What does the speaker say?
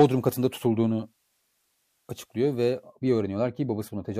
bodrum katında tutulduğunu açıklıyor ve bir öğreniyorlar ki babası buna tecavüz